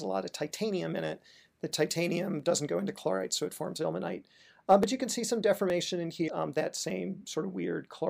a lot of titanium in it. The titanium doesn't go into chlorite, so it forms ilmenite. Uh, but you can see some deformation in here um, that same sort of weird